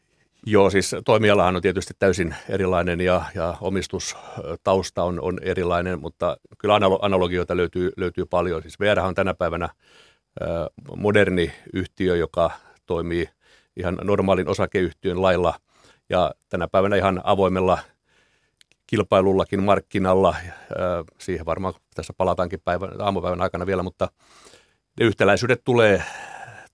Joo, siis toimialahan on tietysti täysin erilainen ja, ja omistustausta on, on erilainen, mutta kyllä analogioita löytyy, löytyy paljon. Siis VR on tänä päivänä moderni yhtiö, joka toimii ihan normaalin osakeyhtiön lailla ja tänä päivänä ihan avoimella kilpailullakin markkinalla. Siihen varmaan tässä palataankin päivän, aamupäivän aikana vielä, mutta ne yhtäläisyydet tulee,